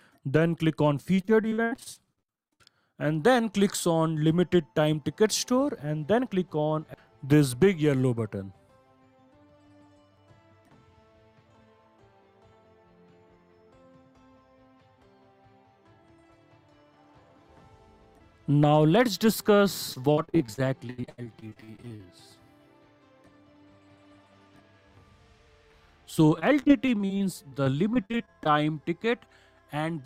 then click on featured events, and then clicks on limited time ticket store and then click on this big yellow button. Now let's discuss what exactly LTT is. So LTT means the limited time ticket and